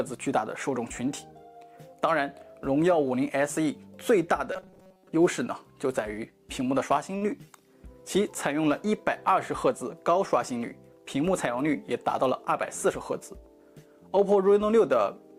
自巨大的受众群体。当然，荣耀五零 SE 最大的优势呢，就在于屏幕的刷新率，其采用了一百二十赫兹高刷新率，屏幕采用率也达到了二百四十赫兹。OPPO Reno 六的。